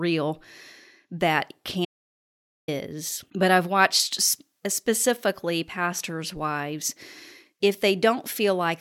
real that can is. But I've watched specifically pastors' wives if they don't feel like